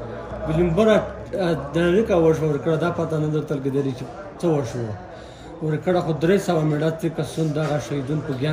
ګلمبره دقیقه وشوه ورکړه دا پته نه درته لګېدلې چې څه وشوه ورکړه خو درې سوه میډه تېکه سون دغه شهیدون په ګیان